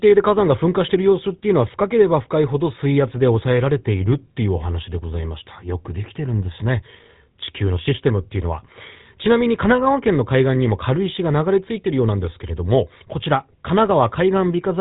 底で火山が噴火している様子っていうのは深ければ深いほど水圧で抑えられているっていうお話でございましたよくできてるんですね地球のシステムっていうのはちなみに神奈川県の海岸にも軽石が流れ着いているようなんですけれどもこちら神奈川海岸美化